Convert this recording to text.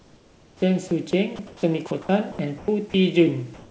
Chen Sucheng Sumiko Tan and Foo Tee Jun